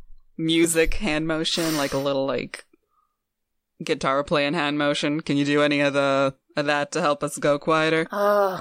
music hand motion, like a little like guitar playing hand motion. Can you do any of the of that to help us go quieter? Uh.